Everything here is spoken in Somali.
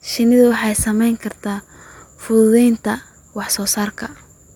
Shinnidu waxay saamayn kartaa fududaynta wax soo saarka.